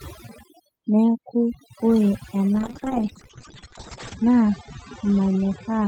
neeku ore ena baye naa manyorra